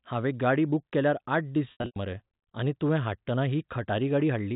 हांवें गाडी बूक केल्यार आठ दीस जाले मरे, आनी तुवें हाडटना ही खटारी गाडी हाडली.